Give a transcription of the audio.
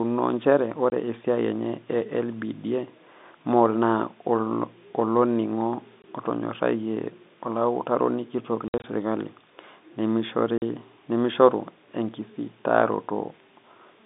njere ore esiai enye e LBDA Mall naa oloning'o ootonyorayia olautaroni kitok le sirkali nemeishoru enkisitaaroto